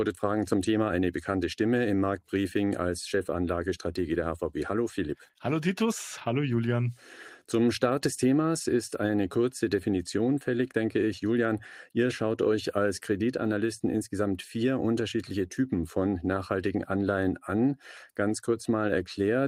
Fragen zum Thema eine bekannte Stimme im Marktbriefing als Chefanlagestrategie der HVB. Hallo Philipp. Hallo Titus, hallo Julian. Zum Start des Themas ist eine kurze Definition fällig, denke ich. Julian, ihr schaut euch als Kreditanalysten insgesamt vier unterschiedliche Typen von nachhaltigen Anleihen an. Ganz kurz mal erklärt,